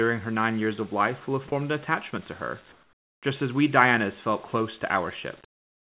during her nine years of life will have formed an attachment to her, just as we Dianas felt close to our ship.